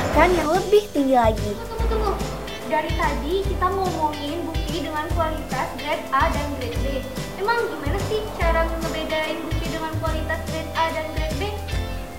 bahkan yang lebih tinggi lagi. Tunggu, tunggu, tunggu. Dari tadi kita ngomongin gupi dengan kualitas grade A dan grade B. Emang gimana sih cara